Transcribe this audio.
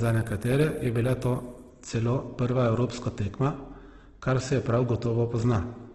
Za nekatere je bila to celo prva evropska tekma, kar se prav gotovo pozna.